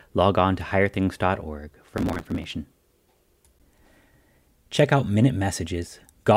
log on to higherthings.org for more information. Check out Minute Messages,